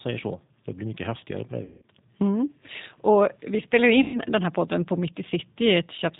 säger så. Det blir mycket häftigare på det Mm. Och vi spelar in den här podden på Mitt i City, ett köpcentrum